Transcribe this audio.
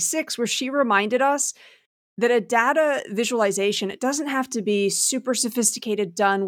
where she reminded us that a data visualization, it doesn't have to be super sophisticated, done